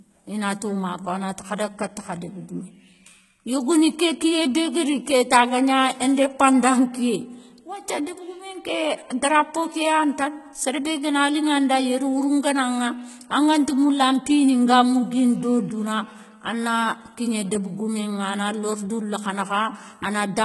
inato ma ko, anati kha daga kati kha débégoumé. Yogoni ké kiyé bé guéri kéta, agagna indépenda nkiyé wathia débégoumé nké, drapeau kéyani tane, sér bé guéni alinŋa nda yéréwourou nguénaŋa, anganti moula, an mpini nga mouguini do douna, ana kigné débégoumé ŋa ana lordou lo kha nakha, ana